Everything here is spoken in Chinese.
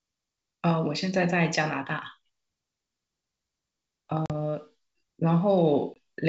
啊，我现在在加拿大。呃，然后